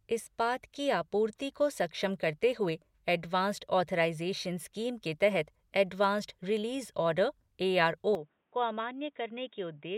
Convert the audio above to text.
इस्पात की आपूर्ति को सक्षम करते हुए एडवांस्ड ऑथराइजेशन स्कीम के तहत एडवांस्ड रिलीज़ ऑर्डर एआरओ को अमान्य करने के उद्देश्य